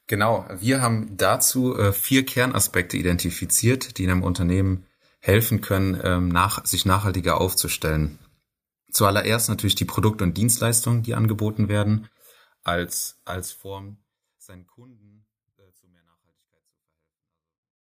Genau, wir haben dazu äh, vier Kernaspekte identifiziert, die einem Unternehmen helfen können, ähm, nach, sich nachhaltiger aufzustellen. Zuallererst natürlich die Produkte und Dienstleistungen, die angeboten werden, als, als Form, seinen Kunden äh, zu mehr Nachhaltigkeit zu verhelfen. Also